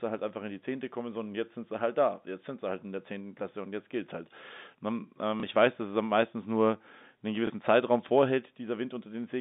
sie halt einfach in die 10. kommen, sondern jetzt sind sie halt da. Jetzt sind sie halt in der 10. Klasse und jetzt gilt es halt. Man, ähm, ich weiß, dass es meistens nur einen gewissen Zeitraum vorhält, dieser Wind unter den Segeln,